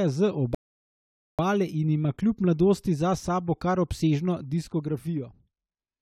z Obale in ima kljub mladosti za sabo kar obsežno diskografijo.